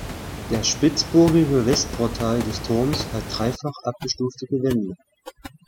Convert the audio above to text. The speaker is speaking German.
Das spitzbogige Westportal des Turmes hat dreifach abgestufte Gewände.